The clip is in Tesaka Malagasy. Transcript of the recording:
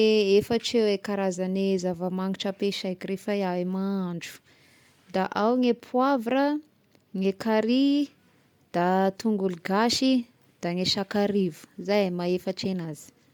efatra eo e karazagny zavamangitra ampiasaiko rehefa iaho i mahandro, da ao gny poivre, ny carry, da tongolo gasy, da ny sakarivo zay ma efatry agnazy.